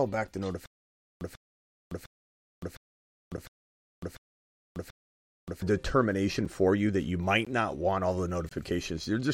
back the notifications. determination for you that you might not want all the notifications. They're just